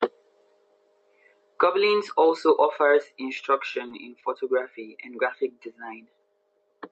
Gobelins also offers instruction in photography and graphic design.